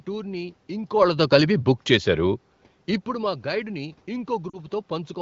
టూర్ని ఇంకోళ్ళతో కలిపి బుక్ చేసారు, ఇప్పుడు మా గైడుని ఇంకో గ్రూపుతో